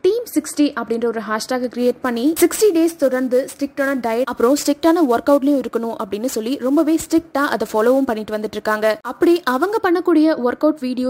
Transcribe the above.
team sixty அப்படின்ற ஒரு hashtag create பண்ணி சிக்ஸ்டி டேஸ் தொடர்ந்து ஸ்ட்ரிக்டான டயட் அப்புறம் ஸ்ட்ரிக்டான ஒர்க் அவுட்லயும் இருக்கணும் அப்படின்னு சொல்லி ரொம்பவே ஸ்ட்ரிக்டா அதை ஃபாலோவும் பண்ணிட்டு வந்துட்டு இருக்காங்க அப்படி அவங்க பண்ணக்கூடிய ஒர்க் அவுட் வீடியோஸ்